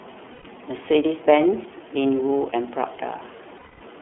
Mercedes Benz Ling Wu and Prada